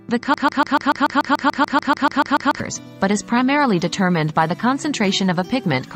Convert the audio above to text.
The color factors, but is primarily determined by the concentration of a pigment